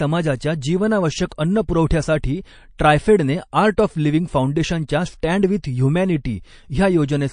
समाजाच्या जीवनावश्यक अन्नपुरवठ्यासाठी ट्रायफेडने आर्ट ऑफ लिव्हिंग फाऊंडेशनच्या स्टँन्ड विथ ह्यूमॅनिटी ह्या योजनेसोबत